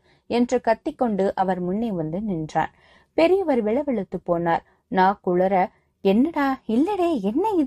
என்று கத்திக்கொண்டு அவர் முன்னே வந்து நின்றான் பெரியவர் விளவெழுத்து போனார் நான் குளற என்னடா இல்லடே என்ன